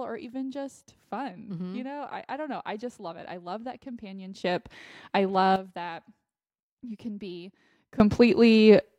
or even just fun. Mm-hmm. You know, I, I don't know. I just love it. I love that companionship. I love that you can be completely